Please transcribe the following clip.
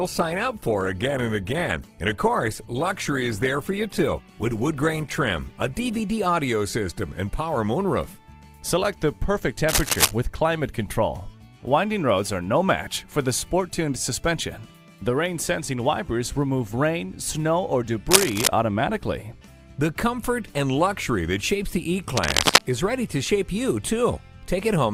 sign up for again and again. And of course, luxury is there for you too, with wood grain trim, a DVD audio system, and power moonroof. Select the perfect temperature with climate control Winding roads are no match for the sport-tuned suspension. The rain-sensing wipers remove rain, snow, or debris automatically. The comfort and luxury that shapes the E-Class is ready to shape you, too. Take it home